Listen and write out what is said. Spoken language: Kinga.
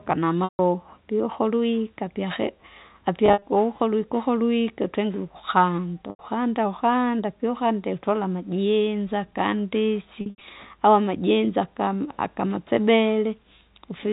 namavoko, piuholwike apyahe! apyakukolwike ukolwike utengule ukukanda ukanda ukanda piukandile utola amajinza kandisi. Awa amajinza kama- akamatsebele,